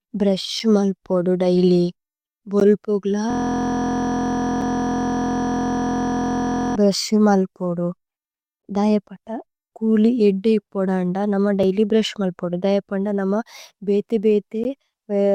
Brush മല് പോദു daily ഭോല് പോഗ്ല ബ്രശ് മല് പോദു ദൈപത കുലി ഇദ്ദി। പോദന്ദ, നമ ദൈലി ബ്രശ് മല് പോദു ദൈപന്ദ നമ। ബേതേ ബേതേ